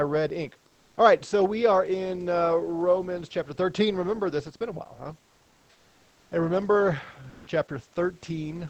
red ink. All right, so we are in uh, Romans chapter 13. Remember this, it's been a while, huh? And remember, chapter 13